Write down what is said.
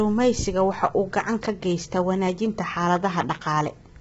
Kalluumaysigu waxa uu gacan ka geystaa wanaajinta xaaladaha dhaqaale.